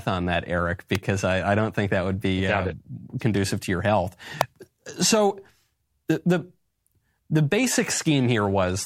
on that, Erik, because I, I don't think that would be uh, conducive to your health. So, the, the the basic scheme here was